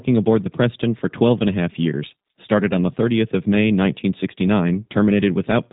working aboard the Preston for 12 and a half years. Started on the 30th of May 1969, terminated without